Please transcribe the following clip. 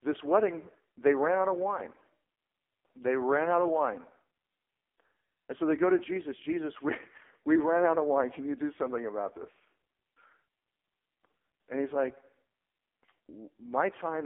This wedding, they ran out of wine. They ran out of wine. And so they go to Jesus Jesus, we, we ran out of wine. Can you do something about this? And he's like, my time